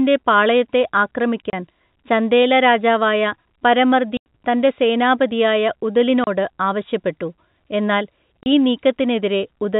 പാളയത്തെ ആക്രമിക്കാൻ ചന്ദേല രാജാവായ പരമർദി തന്റെ സേനാപതിയായ ഉദലിനോട് ആവശ്യപ്പെട്ടു, എന്നാൽ ഈ നീക്കത്തിനെതിരെ ഉദൽ